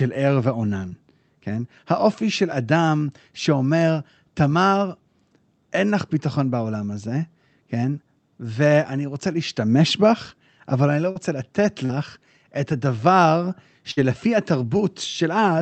ער ועונן, כן? האופי של אדם שאומר, תמר, אין לך ביטחון בעולם הזה, כן? ואני רוצה להשתמש בך, אבל אני לא רוצה לתת לך את הדבר שלפי התרבות של אז,